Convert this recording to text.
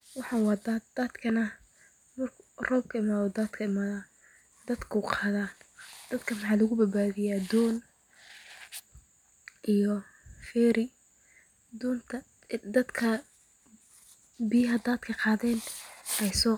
Waxaan waa daad, dadaka markuu roob imaado ayuu imaada, dadka doon ayaa lagu badbadiiyo,